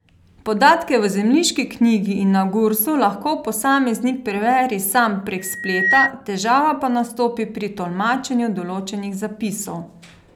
Podatke v zemljiški knjigi in na Gursu lahko posameznik preveri sam prek spleta, težava pa nastopi pri tolmačenju določenih zapisov.